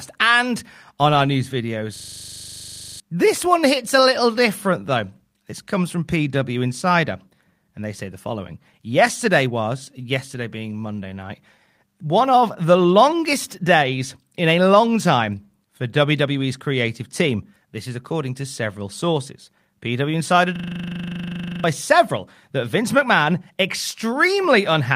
and on our news videos This one hits a little different, though. This comes from PW Insider and they say the following. Yesterday was, yesterday being Monday night, one of the longest days in a long time for WWE's creative team. This is according to several sources. PWInsider.com by several that Vince McMahon, extremely unhappy